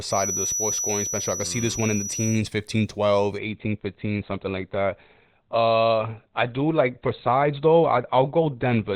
side of the sports scoring especially. I could mm-hmm. see this one in the teens, 15, 12, 18, 15, something like that. Uh, I do like for sides though. I, will go Denver